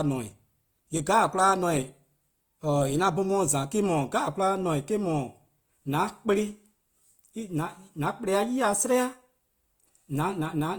:ne-eh, 'an 'bhorn :on 'ye-a :za eh-: 'dhu, 'kmo 'jeh-a :ne-eh eh-: 'dhu :an kplen :an kplen-a 'yi 'sleh-eh:,